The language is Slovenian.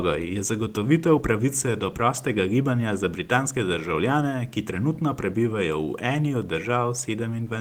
pogoj je zagotovitev pravice do prostega gibanja za britanske državljane, ki trenutno prebivajo v eni od držav